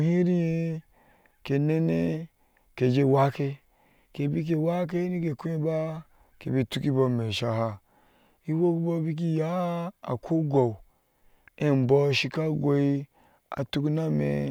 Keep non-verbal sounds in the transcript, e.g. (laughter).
hiriye ke nene keje wake keki bike wake nike koba ikebe tukkibo anbɔ shika (unintelligible) goi atuk namaa,